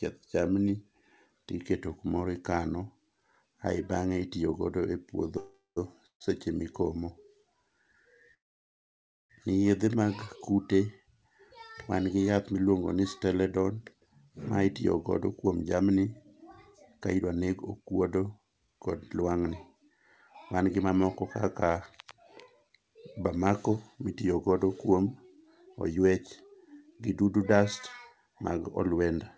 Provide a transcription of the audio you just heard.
chieth jamni tiketo kumoro ikano ae bang'e itiyogodo e puodho seche mikomo. Yedhe mag kute wan gi yath miluongo ni steladon ma itiyogodo kuom jamni ka idwaneg okuodo kod lwang'ni. Wan gi mamoko kaka Bamako mitiyogodo kuom oyuech gi dudu dust mag olwenda.